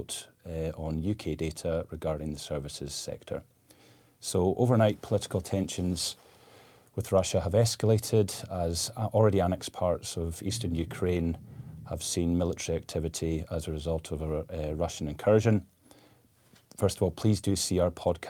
note eh, on U.K. data regarding the services sector. So, Overnight political tensions with Russia have escalated as uh, already annexed parts of eastern Ukraine have seen military activity as a result of a eh, Russian incursion first of all, please do see our podcast